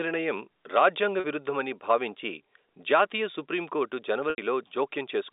నిర్ణయం రాజ్యాంగ విరుద్ధమని భావించి జాతీయ సుప్రీంకోర్టు జనవరిలో జోక్యం